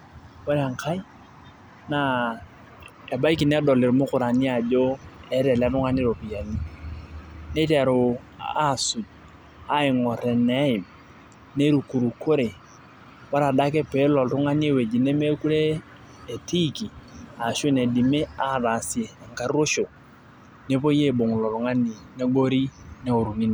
Ore enkae, naa ebaiki nedol irmukurani ajo eeta ele tung'ani ropiyiani. Niteru asuj aing'or eneim, neirukurukore, ore adake pelo oltung'ani ewueji nemekure etiiki, ashu naidimi ataasie enkarruosho, nepoi aibung' ilo tung'ani negori neoruni